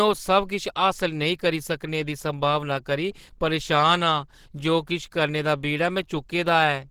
ओह् सब किश हासल नेईं करी सकने दी संभावना करी परेशान आं जो किश करने दा बीड़ा में चुक्के दा ऐ।